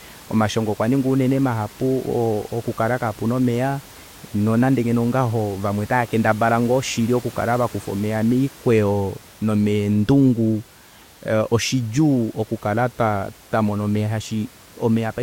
omashongo okwaninga unene mahapu okukala kapuna omeva nonande vamwe ota vakendabala ngoo shili okukala vakufa omeva moikweyo nomeendungu oshiidjuu okukala twamona omeva shaashi omeva